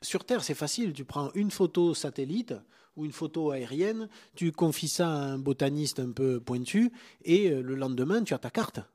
Sur Terre, c'est facile, tu prends une photo satellite ou une photo aérienne, tu confies ça à un botaniste un peu pointu, et euh, le lendemain, tu as ta carte.